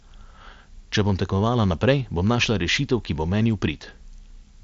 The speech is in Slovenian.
Če bom tekmovala naprej, bom našla rešitev, ki bo meni v prid.